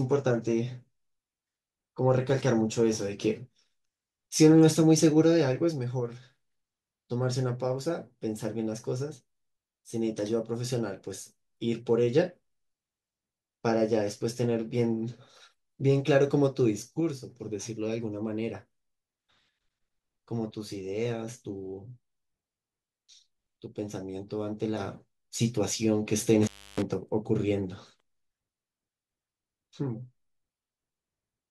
importante como recalcar mucho eso de que si uno no está muy seguro de algo es mejor tomarse una pausa, pensar bien las cosas. Si necesita ayuda profesional, pues ir por ella para ya después tener bien, bien claro como tu discurso, por decirlo de alguna manera, como tus ideas, tu, tu pensamiento ante la situación que esté en momento ocurriendo. Hmm.